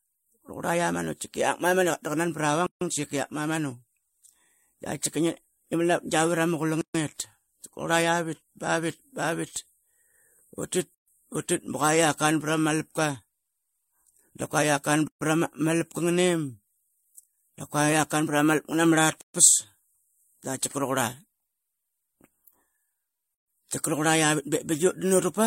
ranqriva iamanu tkikiak mamanu katit daka na pravang da salyika yiak mamu da tkika ngi mal navat gavit ama qlunget ranqura iavit bavit bavit. Utit utit buka iak kanbra ma malpka da qua iak kanbra ma malpka- ngnem da qua rak kanbra ma malpka-ngnamarlatpus dakatkika vauqura tkika ranqura iavit bip bngia utdan ivura